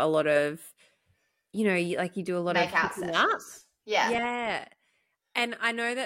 a lot of, you know, you, like you do a lot Make of picking up. Yeah. Yeah. And I know that